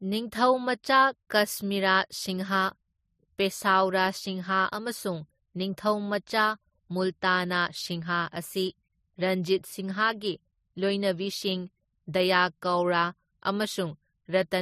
ꯅꯤꯡꯊꯧ ꯃꯆꯥ ꯀꯁꯃꯤꯔꯥ ꯁꯤꯡꯍ, ꯄꯦꯁꯥꯎꯔꯥ ꯁꯤꯡꯍ ꯑꯃꯁꯨꯡ ꯅꯤꯡꯊꯧ ꯃꯆꯥ ꯃꯨꯜꯇꯅꯥ ꯁꯤꯡꯍ ꯑꯁꯤ ꯔꯟꯖꯤꯠ ꯁꯤꯡꯍꯒꯤ ꯂꯣꯢꯅꯕꯤꯁꯤꯡ ꯗꯌꯥ ꯀꯧꯔ ꯑꯃꯁꯨꯡ ꯔꯇꯟ